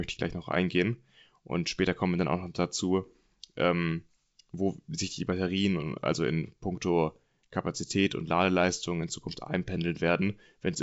möchte ich gleich noch eingehen. Und später kommen wir dann auch noch dazu, ähm, wo sich die Batterien, also in puncto Kapazität und Ladeleistung in Zukunft einpendeln werden. Wenn es